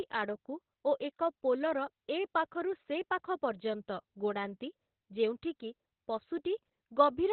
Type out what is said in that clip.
ଆଡ଼କୁ ଓ ଏକ ପୋଲର ଏ ପାଖରୁ ସେପାଖ ପର୍ଯ୍ୟନ୍ତ ଗୋଡ଼ାନ୍ତି, ଯେଉଁଠିକି ପଶୁଟି ଗଭୀର